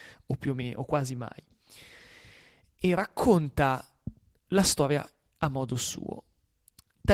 o più o meno, o quasi mai. E racconta la storia a modo suo